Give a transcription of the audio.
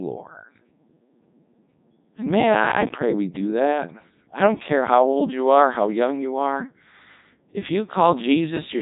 Lord. And man, I, I pray we do that. I don't care how old you are, how young you are. If you call Jesus your